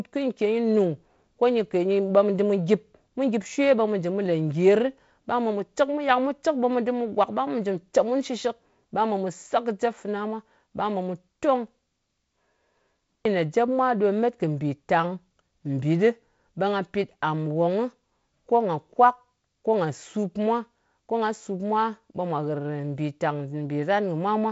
kɨy ke nyɨ nung. Ko nyɨ, ɓe mu dɨm mu gyip. Mu gyip shwe ɓe mu dɨm mu lē ngyerɨ. Ɓang ɓe mu cɨk. Mu yak mu cɨk, ɓe mi dɨm mwa gwàk, ɓang ɓe mu jɨ mu ce mun shɨshɨk. Ɓang ɓe mu se kɨ jep fɨna mwa. Ɓang ɓe mu tong. Lokaci ne jep mwa ɗom met kɨ mbìtang mbit ɗɨ, ɓe nga pit am wong, ko nga kwak, ko nga sup mwa. Ko nga sup mwa, ɓe mwà ghɨr mbìtang mbìran kɨ mwa mwa.